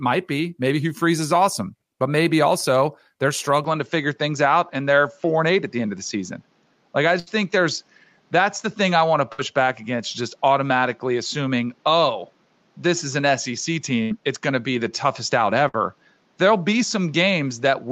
might be. Maybe Hugh Freeze is awesome, but maybe also they're struggling to figure things out and they're four and eight at the end of the season. Like I just think there's that's the thing I want to push back against. Just automatically assuming, oh, this is an SEC team. It's going to be the toughest out ever. There'll be some games that will